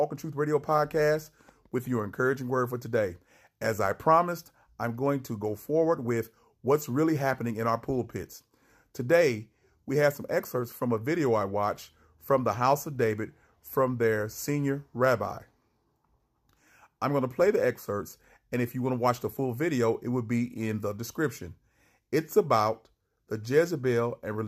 in Truth Radio Podcast with your encouraging word for today. As I promised, I'm going to go forward with what's really happening in our pulpits. Today, we have some excerpts from a video I watched from the House of David from their senior rabbi. I'm going to play the excerpts, and if you want to watch the full video, it would be in the description. It's about the Jezebel and